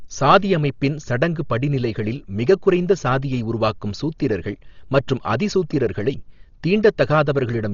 சாதி அமைப்பின் சடங்கு படிநிலைகளில் மிகக் குறைந்த சாதியை உருவாக்கும் சூத்திரர்கள் மற்றும் அதிசூத்திரர்களை தீண்டத்தகாதவர்களிடம்